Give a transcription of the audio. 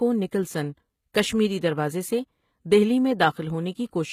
کو نکلسن کشمیری دروازے سے دہلی میں داخل ہونے کی کوشش